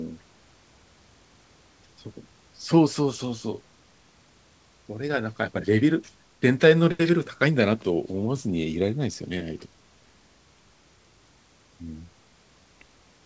ん。そうそうそうそうそう。俺がなんかやっぱレベル、全体のレベル高いんだなと思わずにいられないですよね、ああいうとこうん。